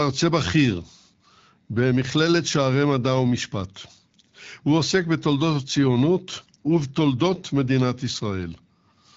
מרצה בכיר במכללת שערי מדע ומשפט. הוא עוסק בתולדות הציונות ובתולדות מדינת ישראל.